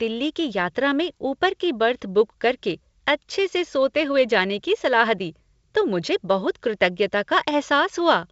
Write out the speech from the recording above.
दिल्ली की यात्रा में ऊपर की बर्थ बुक करके अच्छे से सोते हुए जाने की सलाह दी तो मुझे बहुत कृतज्ञता का एहसास हुआ।